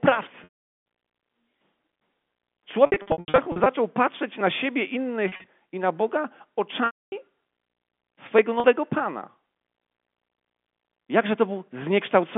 oprawcy. Człowiek po grzechu zaczął patrzeć na siebie, innych i na Boga oczami swojego nowego Pana. Jakże to był zniekształcony